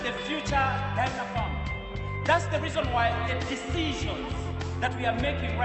the future Dynapharm. That's the reason why the decisions that we are making